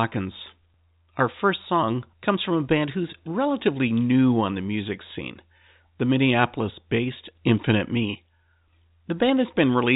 Hawkins. Our first song comes from a band who's relatively new on the music scene, the Minneapolis based Infinite Me. The band has been